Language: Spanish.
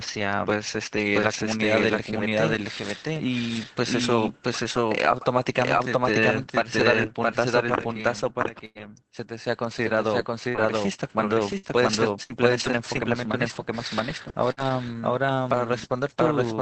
hacia pues este la comunidad LGBT. Y pues eso eh, automáticamente te parece dar el puntazo para que se te sea considerado progresista, cuando puede ser simplemente un enfoque más humanista. Ahora, mm, para responder tu